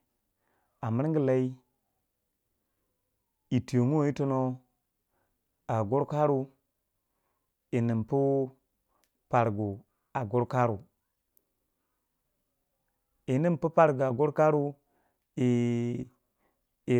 a miringyi lai yi twiyongo itono a goro karu yi nin pu pargu a goro karu yi nin ti kangu a goro karu yi yi